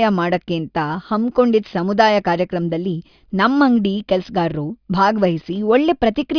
ಮಾಡಕ್ಕೇಂತ ಹಮ್ಮ್‌ಕೊಂಡಿದ್ ಸಮುದಾಯ ಕಾರ್ಯಕ್ರಮ್ದಲ್ಲಿ ನ‌ಮ್ ಅಂಗ್ಡಿ ಕೆಲ್ಸ್‌ಗಾರ್ರು ಭಾಗ್ವಹಿಸಿ ಒಳ್ಳೆ ಪ್ರತಿಕ್ರಿಯೆ